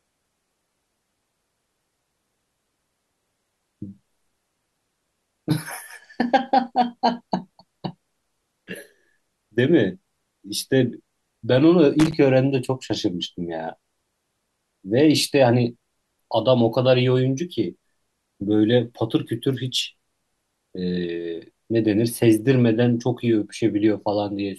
Değil mi? İşte ben onu ilk öğrendiğimde çok şaşırmıştım ya. Ve işte hani adam o kadar iyi oyuncu ki böyle patır kütür hiç e, ne denir sezdirmeden çok iyi öpüşebiliyor falan diye